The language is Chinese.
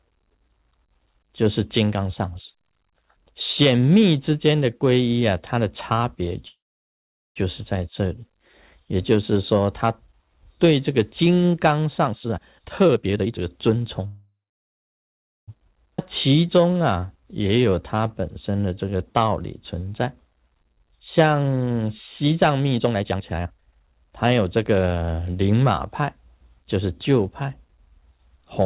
就是金刚上师。显密之间的皈依啊，它的差别就是在这里，也就是说，他对这个金刚上师啊特别的一种尊崇，其中啊也有他本身的这个道理存在。像西藏密宗来讲起来啊，他有这个灵马派，就是旧派，红